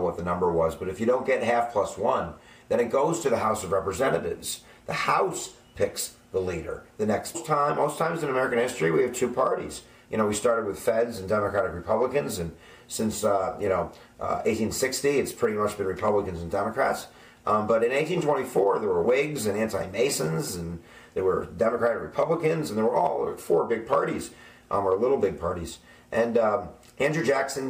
what the number was, but if you don't get half plus one, then it goes to the House of Representatives. The House picks the leader, the next time, most times in American history, we have two parties you know, we started with feds and Democratic Republicans, and since, uh, you know, uh, 1860, it's pretty much been Republicans and Democrats. Um, but in 1824, there were Whigs and anti-Masons, and there were Democratic Republicans, and there were all there were four big parties, um, or little big parties. And um, Andrew Jackson